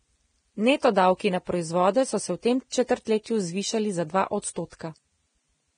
Neto davki na proizvode so se v tem četrtletju zvišali za dva odstotka.